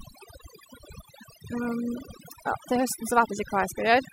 Ja, til høsten så vet jeg ikke hva jeg skal gjøre.